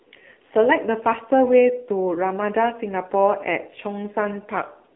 Select The fastest Way to Ramada Singapore At Zhongshan Park